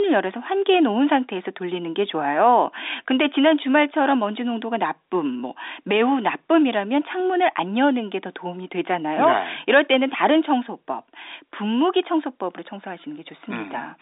열어서 환기해 놓은 상태에서 돌리는 게 좋아요. 근데 지난 주말처럼 먼지 농도가 나쁨, 뭐 매우 나쁨이라면 창문을 안안 여는 게 더 도움이 되잖아요. 네. 이럴 때는 다른 청소법, 분무기 청소법으로 청소하시는 게 좋습니다.